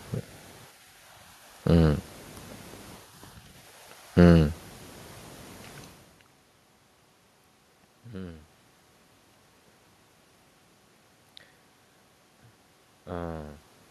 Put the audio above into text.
うんうんうんうん